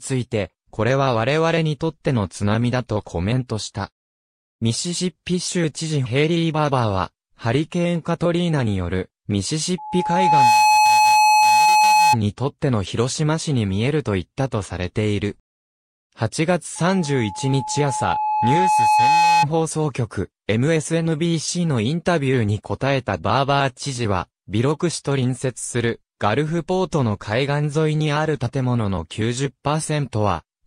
ついて、これは我々にとっての津波だとコメントした。ミシシッピ州知事ヘイリー・バーバーはハリケーンカトリーナによるミシシッピ海岸の破壊がアメリカ人にとっての広島市に見えると言ったとされている。8月31日朝、ニュース専門放送局 MSNBC のインタビューに答えたバーバー知事は、ビロク市と隣接するガルフポートの海岸沿いにある建物の90%は